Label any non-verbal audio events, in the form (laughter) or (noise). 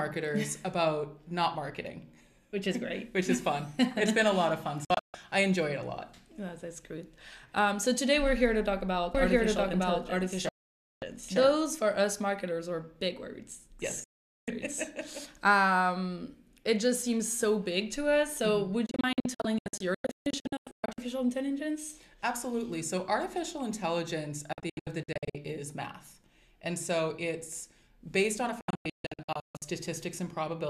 marketers (laughs) about not marketing. Which is great. (laughs) Which is fun. it's been a lot of fun. So I, I enjoy it a lot. that's great. Um, so today we're here to talk about artificial intelligence. Sure those for us marketers are big words yes. words (laughs) um, it just seems so big to us so mm. would you mind telling us your definition of artificial intelligence absolutely so artificial intelligence at the end of the day is math and so it's based on a foundation of statistics and